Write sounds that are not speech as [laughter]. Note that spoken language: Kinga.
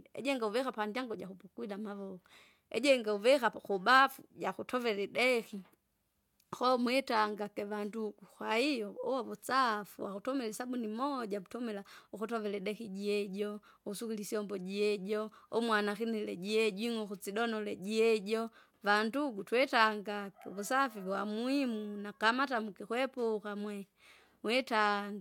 ijingi uvika pandyangu jakupukwila amavoko, ijingi uvika pakubafu jakutovera ideki, koo mwitange kivandugu kwahiyo, uvo vusafu wakutumila isabuni moja mutumila. ukutovera ideki jiejo, ukusukira isyombo jiejo, umwana akinile jiejo jing'i ukusidonole jiejo, vandugu twetanga [noise] puvusafi vyamuimu nakamata mukikwepuka mwe! mwetange.